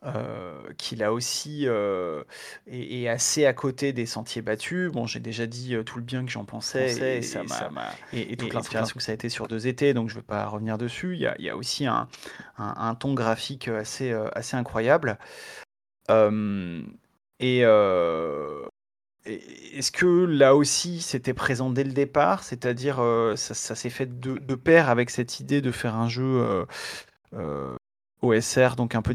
qui là aussi, est assez à côté des sentiers battus. Bon, j'ai déjà dit, tout le bien que j'en pensais et ça m'a et toute l'inspiration que ça a été sur deux étés donc je veux pas revenir dessus. Il y a aussi un ton graphique, assez, assez incroyable. et est-ce que là aussi, c'était présent dès le départ? C'est-à-dire, euh, ça s'est fait de pair avec cette idée de faire un jeu, euh, euh, OSR, donc un peu